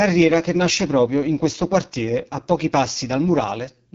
carriera che nasce proprio in questo quartiere a pochi passi dal murale dove